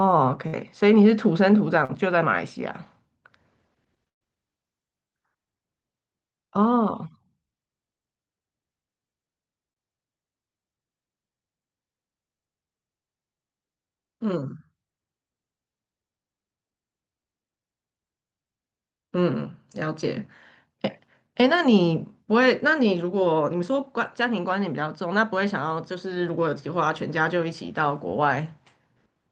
哦，OK，所以你是土生土长就在马来西亚。哦，嗯嗯，了解。哎哎，那你不会？那你如果你说关家庭观念比较重，那不会想要就是如果有计划，全家就一起到国外？